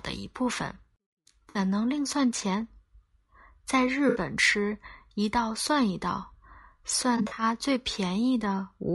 的一部分，怎能另算钱？在日本吃一道算一道，算它最便宜的五